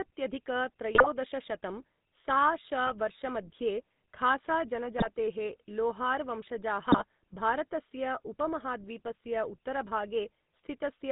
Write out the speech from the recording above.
विंशत्यधिक त्रयोदशशतं सा.श. वर्षमध्ये खासा जनजातेः लोहार वंशजाः भारतस्य उपमहाद्वीपस्य उत्तरभागे स्थितस्य